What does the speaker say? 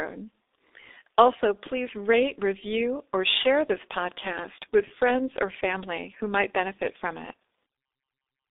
Also, please rate, review, or share this podcast with friends or family who might benefit from it.